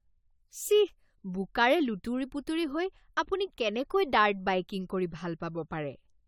চিঃ। বোকাৰে লুতুৰি পুতুৰি হৈ আপুনি কেনেকৈ ডাৰ্ট বাইকিং কৰি ভাল পাব পাৰে?